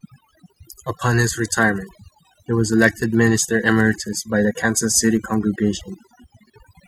Upon his retirement, he was elected Minister Emeritus by the Kansas City congregation.